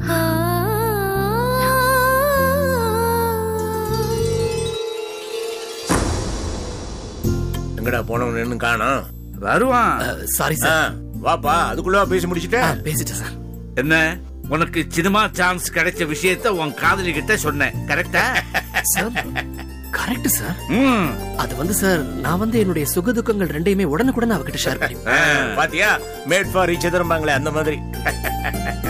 எங்கடா போனவனு காணோம் வருவான் சாரி சார் வாப்பா அதுக்குள்ள பேசி முடிச்சிட்டேன் பேசிட்டேன் சார் என்ன உனக்கு சினிமா சான்ஸ் கிடைச்ச விஷயத்த உன் காதலி கிட்ட சொன்னேன் கரெக்டா சார் கரெக்ட் சார் அது வந்து சார் நான் வந்து என்னுடைய சுக துக்கங்கள் ரெண்டையுமே உடனுக்குடன் அவகிட்ட ஷேர் பண்ணேன் பாத்தியா மேட் ஃபார் ரீச் திரும்பாங்களே அந்த மாதிரி